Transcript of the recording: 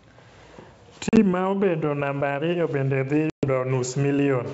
tim ma obedo namb ariyo bende dhi yudo nus milion.